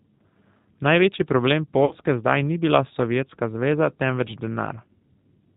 Največji problem Poljske zdaj ni bila Sovjetska zveza, temveč denar.